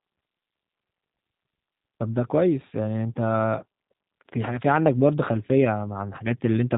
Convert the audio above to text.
طب ده كويس يعني انت في ح- في عندك برضه خلفية عن الحاجات اللي انت